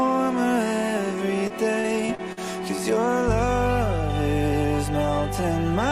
warmer every day Cause your love is melting my